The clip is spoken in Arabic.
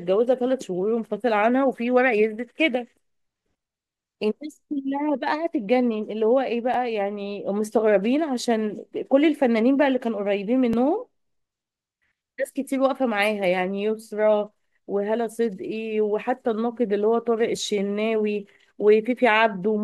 اتجوزها ثلاث شهور ومنفصل عنها وفي ورق يثبت كده الناس كلها بقى هتتجنن اللي هو ايه بقى يعني مستغربين عشان كل الفنانين بقى اللي كانوا قريبين منهم ناس كتير واقفة معاها يعني يسرا وهالة صدقي وحتى الناقد اللي هو طارق الشناوي وفيفي عبده